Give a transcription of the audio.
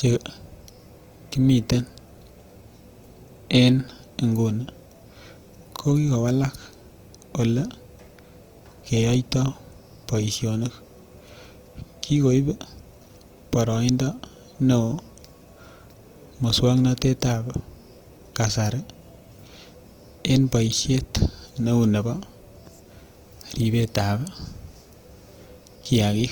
chekimiten en inguni ko kikowala olekeyoiti boishonik kikoib boroindo neo muswoknotetan kasari en boishet neu nebo ribetab kiyagik,